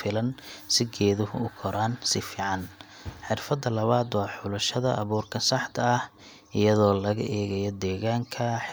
filan si geeduhu u koraan si fiican. Xirfadda labaad waa xulashada abuurka saxda ah, iyadoo laga eegayo deegaanka,